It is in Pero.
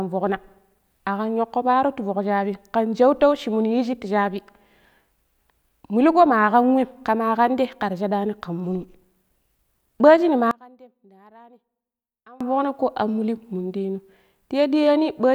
an fokna, akam yokko paaro ti fok shaabim, kan shautau shiminu yishi ti shaabi muligo ma kan wem kama kan tei kara shadini kan munun baaji nimakan tem ndarani an fokna ko anmuli mundeno ta iya no diyani baaji